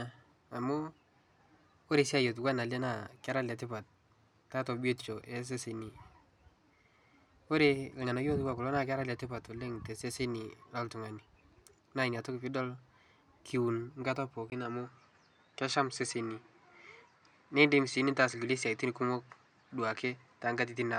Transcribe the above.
amu ore siai naiku ji naa kera letipat keeta biotisho eseseni. Ore irnganayio ota kulo naa kera letipat oooleng te sesen le ltungani naa ina toki pidol kiun kata pooki amu kesham seseni. Nidim si nitaas3kulie siaitin kumok duake to katitin